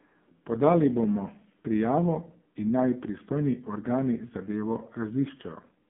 Podali bomo prijavo in naj pristojni organi zadevo raziščejo.